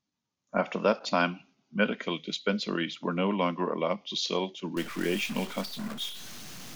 After that time, medical dispensaries were no longer allowed to sell to recreational customers.